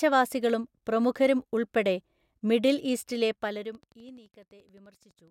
പ്രദേശവാസികളും പ്രമുഖരും ഉൾപ്പെടെ മിഡിൽ ഈസ്റ്റിലെ പലരും ഈ നീക്കത്തെ വിമർശിച്ചു.